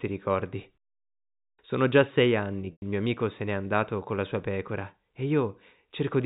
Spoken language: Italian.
ricordi. Sono già sei anni il mio amico se n'è andato con la sua pecora e io cerco di